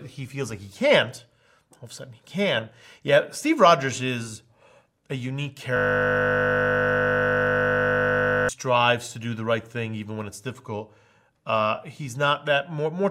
he feels like he can't, all of a sudden he can. Yeah, Steve Rogers is a unique character strives to do the right thing even when it's difficult. Uh, he's not that more more